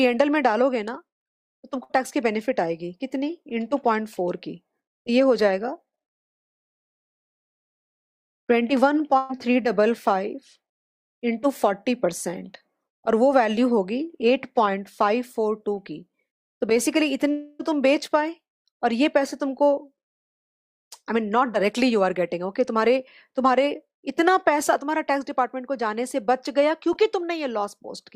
एंडल में डालोगे ना तो तुमको टैक्स की बेनिफिट आएगी कितनी इंटू पॉइंट फोर की ये हो जाएगा twenty one point three double five into forty percent और वो वैल्यू होगी eight point five four two की तो बेसिकली इतने तुम बेच पाए और ये पैसे तुमको I mean not directly you are getting okay तुम्हारे तुम्हारे इतना पैसा तुम्हारा टैक्स डिपार्टमेंट को जाने से बच गया क्योंकि तुमने ये लॉस पोस्ट